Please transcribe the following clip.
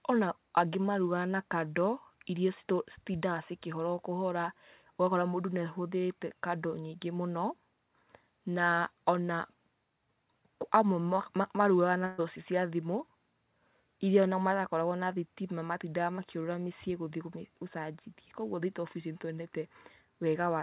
angĩ marugaga na kandoo ĩrĩa citindaga cikĩhora o kũhora ũgakora mũndũ nĩ ahũthĩrĩte kandoo nyingi muno na ona amwe marugaga na toci cia thimũ, ĩria matakoragwo na thitima matindaga makĩurura mĩciĩ gũthiĩ gucajia kogũo thitobu ici nĩ tuonete wega